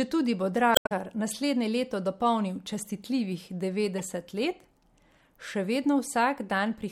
Četudi bo Drago Tršar naslednje leto dopolnil častitljivih devetdeset let, še vedno vsak dan